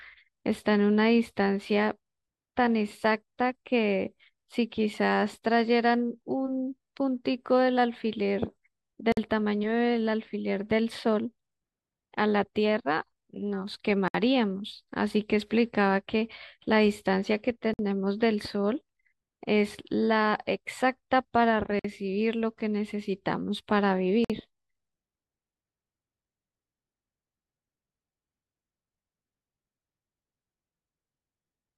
está en una distancia tan exacta que si quizás trayeran un puntico del alfiler, del tamaño del alfiler del sol a la Tierra, nos quemaríamos. Así que explicaba que la distancia que tenemos del sol es la exacta para recibir lo que necesitamos para vivir.